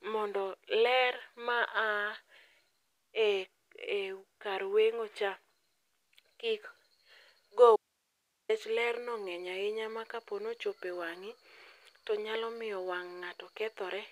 mondo ler ma aa e kar weng'ocha kik go nikech lerno ng'eny ahinya ma kapo ni ochopo e wang'i to nyalo miyo wang' ng'ato kethore